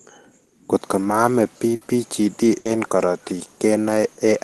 Kotko maame PBGD en korotik, kenaey